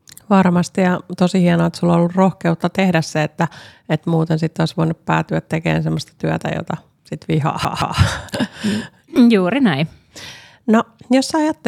Varmasti ja tosi hienoa, että sulla on ollut rohkeutta tehdä se, että, että muuten sitten olisi voinut päätyä tekemään sellaista työtä, jota sitten vihaa. Mm. Juuri näin. No, jos sä ajattelet